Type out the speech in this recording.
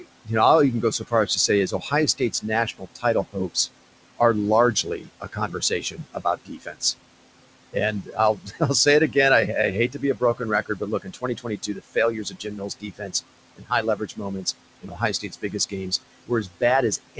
you know I'll even go so far as to say is Ohio State's national title hopes are largely a conversation about defense. And I'll I'll say it again. I, I, hate to be a broken record, but look, in 2022, the failures of Jim Knowles' defense in high leverage moments in Ohio State's biggest games were as bad as